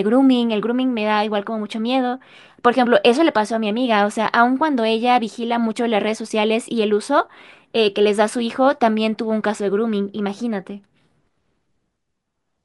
grooming. El grooming me da igual como mucho miedo. Por ejemplo, eso le pasó a mi amiga. O sea, aun cuando ella vigila mucho las redes sociales y el uso eh, que les da su hijo, también tuvo un caso de grooming, imagínate.